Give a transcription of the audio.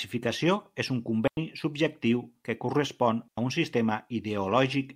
classificació és un conveni subjectiu que correspon a un sistema ideològic